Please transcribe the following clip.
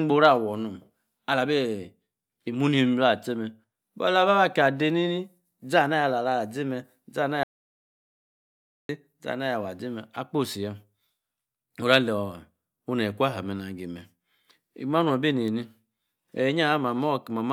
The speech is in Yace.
ni-gboroh awor. nom abí eh. īmu-ni-bua. attíe amme bola. laka de-ni-ni iz̀ana. ala-hah. zímme. zana-yah. zí-zana. yah. waa zí-mme. akposi yaa. oro-lor. ne-kwa-ahaah mme. nagi mme. mah nun abī neni īyíahaa. mama. orr akí mama